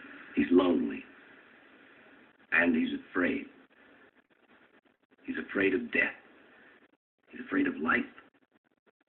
He's lonely. And he's afraid. He's afraid of death. He's afraid of life.